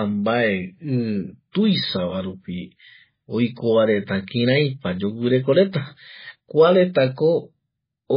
mbae i tuisa va rupi oikovareta kiraipa pa yogurekoreta kua reta ko